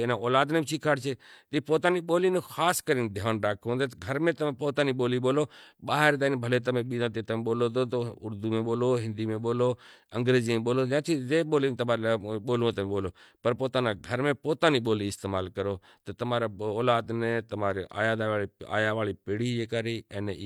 اولاد ناں بھی شیکھاڑشے اے پوتانی بولی نو خاش کرے دھیان راکھو گھر میں پوتانی بولی بولو باہر زائے بھلیں بیزی بولی بولو ہندی میں بولو اڑدو میں بولو انگریزی میں بولو زے بولی میں تماں نیں ضرورت پڑے او بولی میں بولو گھر میں آپری بولی میں